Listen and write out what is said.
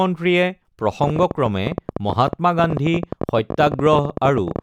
প্ৰধানমন্ত্ৰীয়ে প্ৰসংগক্ৰমে মহাত্মা গান্ধী, সত্যাগ্ৰহ আৰু